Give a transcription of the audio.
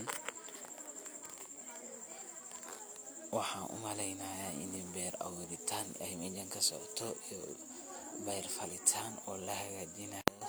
waxan umaleynaya ini beer awuritan inay kasocoto, beer falitan oo lahagajinayo